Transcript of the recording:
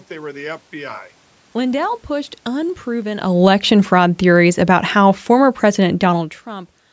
they were the FBI. Lindell pushed unproven election fraud theories about how former President Donald Trump